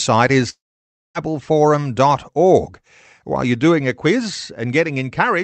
website is citybibleforum.org. While you're doing a quiz and getting encouraged,